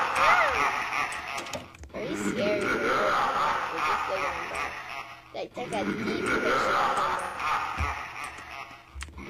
very true. We're just living back. Like, that guy needs to make sure